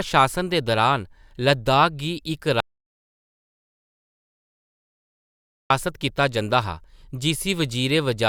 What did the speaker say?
शासन दे दुरान लद्दाख गी इक प्रशासत कीता जंदा हा, जिस्सी वज़ीर-ए-वज़ारत